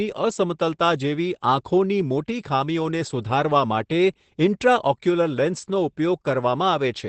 અસમતલતા જેવી આંખોની મોટી ખામીઓને સુધારવા માટે ઈન્ટ્રાઓક્યુલર લેન્સનો ઉપયોગ કરવામાં આવે છે.